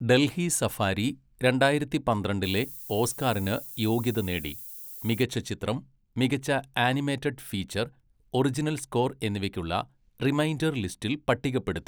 Delhi safari രണ്ടായിരത്തി പന്ത്രണ്ടിലെ ഓസ്കാറിന് യോഗ്യത നേടി, മികച്ച ചിത്രം, മികച്ച ആനിമേറ്റഡ് ഫീച്ചർ, ഒറിജിനൽ സ്കോർ എന്നിവയ്ക്കുള്ള റിമൈൻഡർ ലിസ്റ്റിൽ പട്ടികപ്പെടുത്തി.